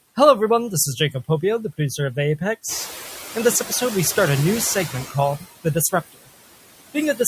Hello, everyone. This is Jacob Popio, the producer of The Apex. In this episode, we start a new segment called The Disruptor. Being a